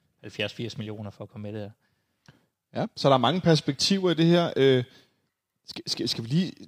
70-80 millioner for at komme med der. Ja, så der er mange perspektiver i det her. Øh, skal, skal, skal vi lige